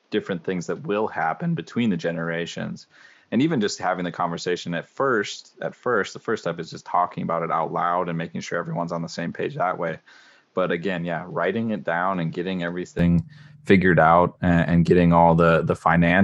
different things that will happen between the generations and even just having the conversation at first at first the first step is just talking about it out loud and making sure everyone's on the same page that way but again yeah writing it down and getting everything figured out and, and getting all the the financials